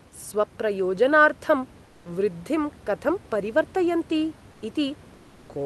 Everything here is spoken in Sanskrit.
स्वप्रयोजनार्थं वृद्धिं कथं परिवर्तयन्ति इति